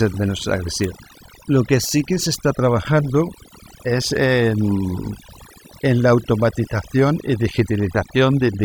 ser menos agresivas. Lo que sí que se está trabajando es en, la automatización y digitalización de